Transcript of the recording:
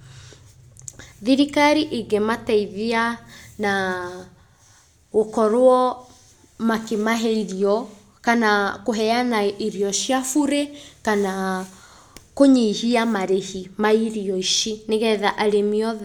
Thirikari ingimateithia na gũkorwo makĩmahe irio kana kũheana irio cia burĩ kana kũnyihia marĩhi ma irio ici nĩgetha arĩmi othe